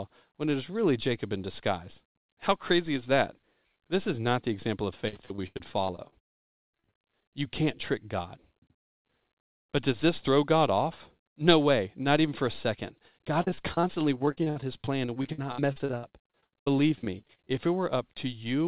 when it is really Jacob in disguise. How crazy is that? This is not the example of faith that we should follow. You can't trick God. But does this throw God off? No way, not even for a second. God is constantly working out his plan and we cannot mess it up. Believe me, if it were up to you